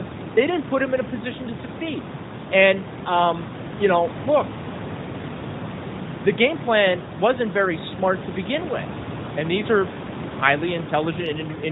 they didn't put him in a position to succeed. And um, you know, look, the game plan wasn't very smart to begin with. And these are highly intelligent in-